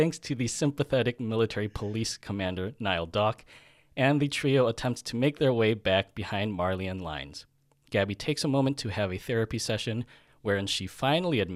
thanks to the sympathetic military police commander Nile Dok, and the trio attempts to make their way back behind Marley and Lines. Gabi takes a moment to have a therapy session wherein she finally